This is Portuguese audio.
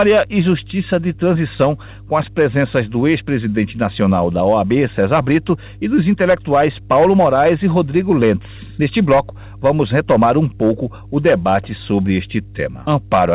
e justiça de transição, com as presenças do ex-presidente nacional da OAB, César Brito, e dos intelectuais Paulo Moraes e Rodrigo Lentes. Neste bloco, vamos retomar um pouco o debate sobre este tema. Amparo